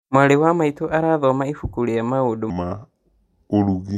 Mwarĩ wa maitũ arathoma ibuku rĩa maũndũ ma ũrugi